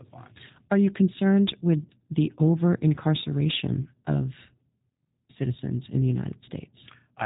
those lines. Are you concerned with the over incarceration of citizens in the United States? I